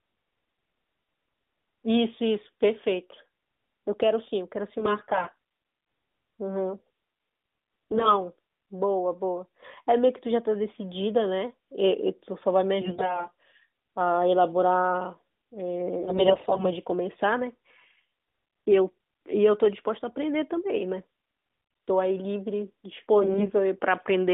Isso, isso, perfeito. Eu quero sim, eu quero se marcar. Uhum. Não, boa, boa. É meio que tu já tá decidida, né? E, e tu só vai me ajudar a elaborar eh, a melhor forma de começar, né? eu, e eu estou disposta a aprender também, né? Estou aí livre, disponível para aprender.